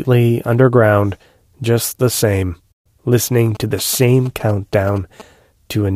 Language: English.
slightly underground, just the same, listening to the same countdown to a